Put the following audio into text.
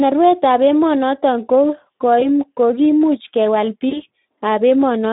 Konorwet ap emonotok ko kokimuch kewal piik ap emonotok